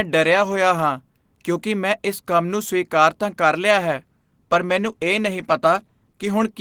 ਡਰਿਆ ਹੋਇਆ ਹਾਂ ਕਿਉਂਕਿ ਮੈਂ ਇਸ ਕੰਮ ਨੂੰ ਸਵੀਕਾਰ ਤਾਂ ਕਰ ਲਿਆ ਹੈ ਪਰ ਮੈਨੂੰ ਇਹ ਨਹੀਂ ਪਤਾ ਕਿ ਹੁਣ